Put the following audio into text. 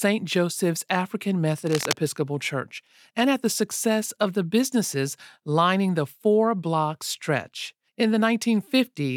St. Joseph's African Methodist Episcopal Church and at the success of the businesses lining the four block stretch. In the 1950s,